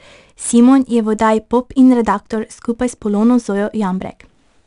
Simon je v oddaji Pop In redaktor, skupaj s Polono Zojo Jambrek.